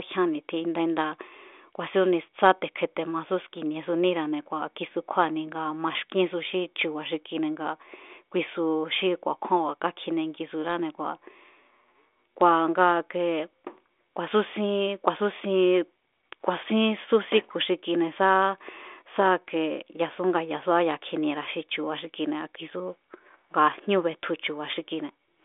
jyán ni̱tjin inda inda ku̱a̱sín ku̱nisa te̱kje te̱masú ski̱ni̱e̱suníra̱ne̱ kua̱ kisu kjúáa̱ni nga maxkíénsu xí chu̱ba̱ xi kine̱ ngaa̱ kuisu xí ku̱a̱kjúánba̱ kákjinengisuráne̱ kua̱, kua̱ nga i̱ke ku̱a̱súsín, ku̱a̱súsin ku̱a̱sínsú síku̱ xi kine̱ sá sá ike ya̱sú nga ya̱suá ya̱a kjiniera̱ xi chu̱ba̱ xi kine̱ a̱ kisú ngaa̱ jñú betju chu̱ba̱ xi kine̱.